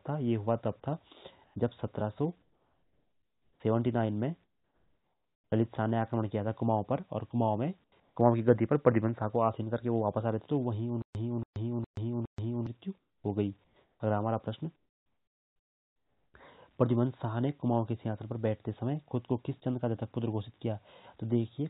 था ये हुआ तब था जब सत्रह सौ सेवेंटी नाइन में ललित शाह ने आक्रमण किया था कुमाऊं पर और कुमाऊँ में कुमाऊँ की गद्दी पर प्रतिबंध शाह को आसीन करके वो वापस आ रहे थे तो वहीं उनको मृत्यु हो गई अगला हमारा प्रश्न प्रद्युमन शाह ने कुमाऊं के सिंहासन पर बैठते समय खुद को किस चंद का दत्तक पुत्र घोषित किया तो देखिए